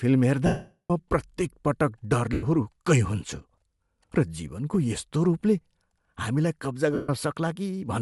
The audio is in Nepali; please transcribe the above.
फिल्म हेर्दा म प्रत्येकपटक डरले हुरुक्कै हुन्छु र जीवनको यस्तो रूपले हामीलाई कब्जा सक्ला कि